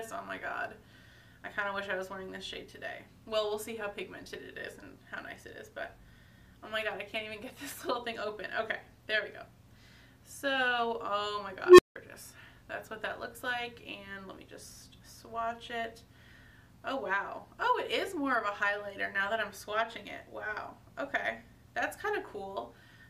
Oh my god. I kind of wish I was wearing this shade today. Well, we'll see how pigmented it is and how nice it is, but oh my god, I can't even get this little thing open. Okay, there we go. So, oh my god, gorgeous. That's what that looks like, and let me just swatch it. Oh, wow. Oh, it is more of a highlighter now that I'm swatching it. Wow. Okay. That's kind of cool.